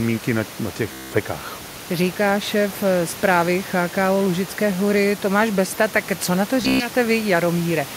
podmínky na, na těch pasekách. Říká šéf zprávy HKO Lužické hory Tomáš Besta, tak co na to říkáte vy, Jaromíre,